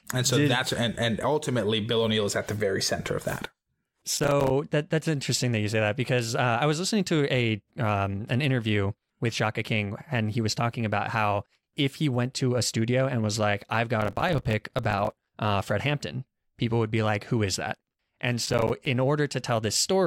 And so Did, that's and, and ultimately Bill O'Neill is at the very center of that. So that that's interesting that you say that because uh, I was listening to a um, an interview with Shaka King and he was talking about how if he went to a studio and was like, "I've got a biopic about uh, Fred Hampton," people would be like, "Who is that?" And so, in order to tell this story,